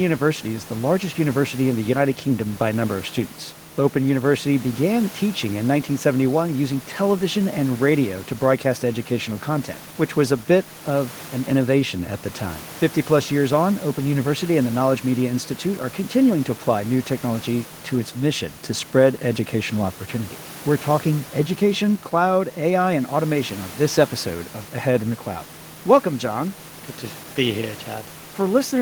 University is the largest university in the United Kingdom by number of students. Open University began teaching in 1971 using television and radio to broadcast educational content, which was a bit of an innovation at the time. 50 plus years on, Open University and the Knowledge Media Institute are continuing to apply new technology to its mission to spread educational opportunity. We're talking education, cloud, AI, and automation on this episode of Ahead in the Cloud. Welcome, John. Good to be here, Chad. For listeners